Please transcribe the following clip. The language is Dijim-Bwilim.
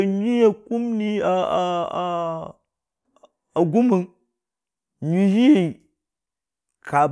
nyuiya gumməng nyʊi hi ka